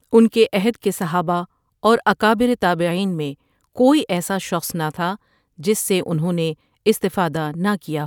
ان کے عہد کے صحابہ اوراکابر تابعین میں کوئی ایسا شخص نہ تھا جس سے انہوں نے استفادہ نہ کیا